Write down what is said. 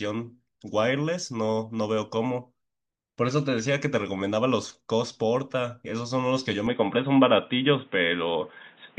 wireless, no, no veo cómo. Por eso te decía que te recomendaba los Cosporta. Esos son los que yo me compré, son baratillos, pero s-